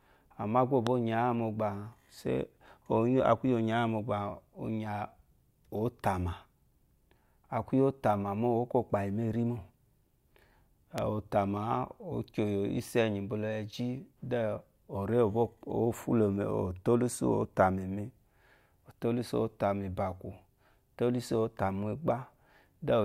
gbá. obonyi ya mo gbáse àke otamà a okyo ísu eyi mba la egi ori obofúló mo otolúsù otamu ta otalusu otamúgbá